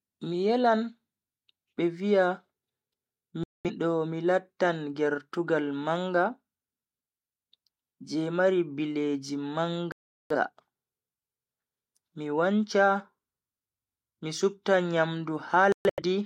Mi yelan be viya do mi lattan gertugal manga je mari bileji manga-manga, mi wancha mi supta nyamdu ha leddi